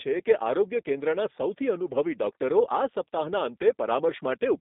છે કે આરોગ્ય કેન્દ્રના સૌથી અનુભવી ડોક્ટરો આ સપ્તાહના અંતે પરામર્શ માટે